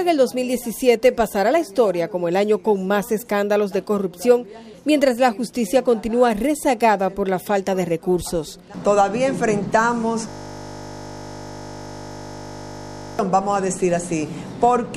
que el 2017 pasará a la historia como el año con más escándalos de corrupción, mientras la justicia continúa rezagada por la falta de recursos. Todavía enfrentamos vamos a decir así, porque